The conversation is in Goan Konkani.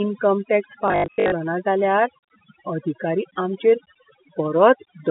इनकम टॅक्स फायल केलो ना जाल्यार, अधिकारी आमचेर बरोच